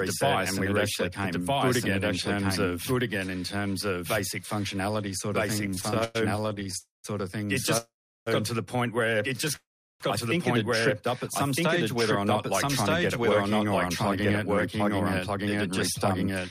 reset, and we reset the device, and it actually came good again in terms of basic functionality, sort of thing. So it just got to the point where I think it had tripped up at some stage, whether or not like trying to get it working or unplugging it and replugging it. It had just, um,